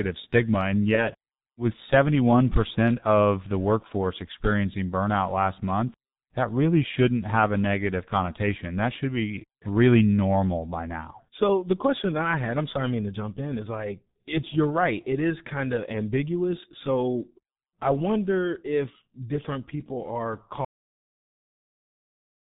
stigma and yet with 71% of the workforce experiencing burnout last month, that really shouldn't have a negative connotation. That should be really normal by now. So the question that I had, I'm sorry I mean to jump in, is like it's you're right. It is kind of ambiguous. So I wonder if different people are calling burnout.